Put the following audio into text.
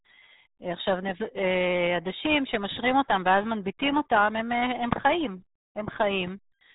אה, עכשיו, אה, עדשים שמשרים אותם ואז מנביטים אותם, הם, הם חיים, הם חיים.